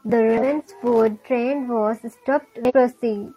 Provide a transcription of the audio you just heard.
The Ravenswood train was stopped proceed.